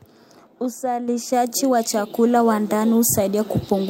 Uzalishaji wa chakula wa ndani husaidia kupunguza